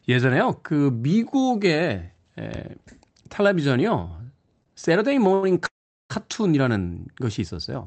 예전에요, 그 미국의 에, 예, 텔레비전이요, 세러데이 모닝 카툰이라는 것이 있었어요.